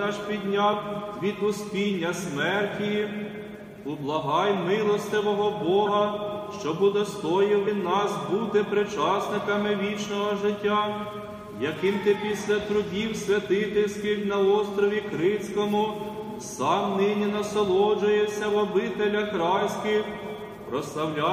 наш підняв від успіння смерті, ублагай милостивого Бога, щоб удостоїв він нас бути причасниками вічного життя, яким ти після трудів святительських на острові Крицькому. Сам нині насолоджуєшся в обителях райських, прославляючи